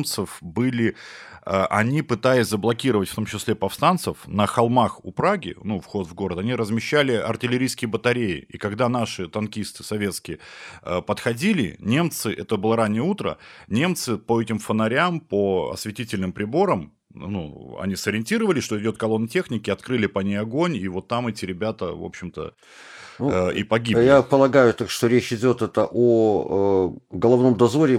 немцев были э, они, пытаясь заблокировать, в том числе повстанцев, на холмах у Праги, ну, вход в город, они размещали артиллерийские батареи. И когда наши танкисты советские э, подходили, немцы, это было раннее утро, немцы по этим фонарям, по осветительным приборам ну, они сориентировались, что идет колонна техники, открыли по ней огонь, и вот там эти ребята, в общем-то, ну, э, и погибли. Я полагаю, так что речь идет это о э, головном дозоре